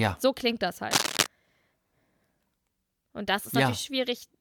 Ja. So klingt das halt. Und das ist natürlich ja. schwierig,